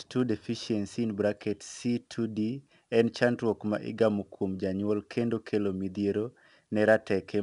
2 deficiency (C2D) en chandruok ma igamo kuom janyuol kendo kelo midhiero ne rateke